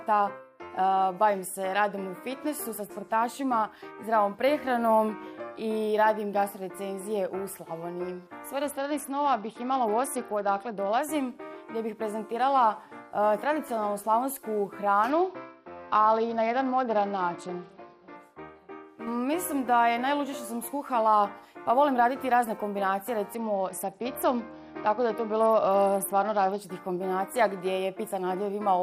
bavim se radom u fitnessu sa sportašima, zdravom prehranom i radim recenzije u Slavoniji. Svoj strane snova bih imala u Osijeku odakle dolazim gdje bih prezentirala tradicionalnu slavonsku hranu, ali na jedan moderan način. Mislim da je najluđe što sam skuhala, pa volim raditi razne kombinacije, recimo sa picom, tako da je to bilo e, stvarno različitih kombinacija gdje je pica nadjev imao